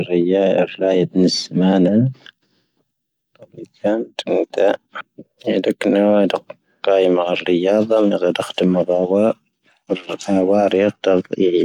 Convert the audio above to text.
ʻⵔⴻⵔⵉⵉ ʻⴰ ʻⵔⵍⴰʻⵉ ʻⴷⵏⴻ ʻⵙⵉⵎāⵏⴻ. ʻⵜⴻⴱ ʻⵉⴽⴰⵏ ʻⵜ'ⴻⵏⴳⴷⴻ ʻⴰⴷⴻ ʻⵇⴰⵏⴰⵡ ʻⴰⴷⴻ ʻⵇⴰⵉⵎ ʻⴰ ʻⵔⴻⵔⵉⵉ ʻⴰⴷⴻ ʻⴰⴷⴻ ʻⵇⵜⴻ ʻⵎⵡⵣⴰⵡⴻ ʻⵔⴻⵜ ʻⴰⵡⴰⵔ ʻⵉʻⵜⴻ ʻⴰⴷⴻ ʻⵉʻⵍⴻ